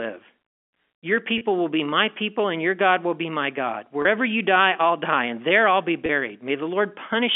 live. Your people will be my people, and your God will be my God. Wherever you die, I'll die, and there I'll be buried. May the Lord punish